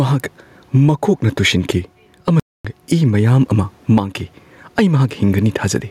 ꯃꯍꯥꯛ ꯃꯀꯣꯛꯅ ꯇꯨꯁꯤꯟꯈꯤ ꯑꯃꯁꯨꯡ ꯏ ꯃꯌꯥꯝ ꯑꯃ ꯃꯥꯡꯈꯤ꯫ ꯑꯩ ꯃꯍꯥꯛ ꯍꯤꯡꯒꯅꯤ ꯊꯥꯖꯗꯦ꯫